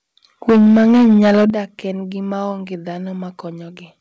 Winy mang'eny nyalo dak kendgi ma onge dhano ma konyogi.